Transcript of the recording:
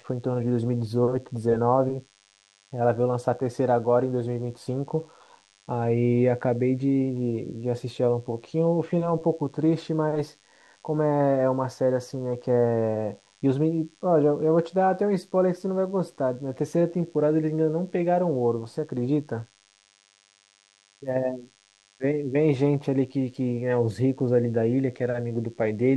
que foi em torno de 2018, 2019. Ela veio lançar a terceira agora em 2025. Aí acabei de, de assistir ela um pouquinho. O final é um pouco triste, mas como é é uma série assim, né, que é. E os meninos, olha, eu eu vou te dar até um spoiler que você não vai gostar. Na terceira temporada eles ainda não pegaram ouro, você acredita? Vem, vem gente ali que, que é os ricos ali da ilha, que era amigo do pai dele